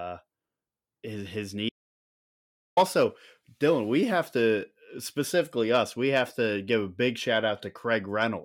uh, his, his knees Also, Dylan, we have to specifically us, we have to give a big shout out to Craig Reynolds